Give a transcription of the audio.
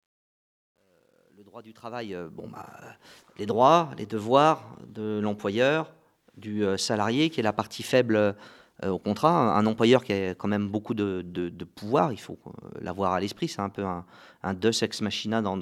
le droit du travail, bon, bah, les droits, les devoirs de l'employeur, du salarié, qui est la partie faible euh, au contraire, un employeur qui a quand même beaucoup de, de, pouvoir, il faut euh, l'avoir à l'esprit, c'est un peu un, deux deus machina dans,